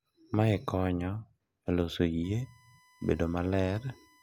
Mae konyo e loso yie, bedo maler,